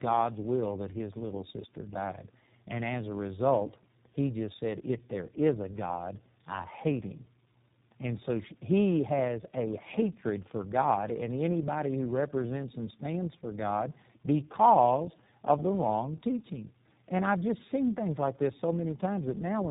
God's will that his little sister died. And as a result, he just said, if there is a God, I hate him. And so he has a hatred for God and anybody who represents and stands for God because of the wrong teaching. And I've just seen things like this so many times that now when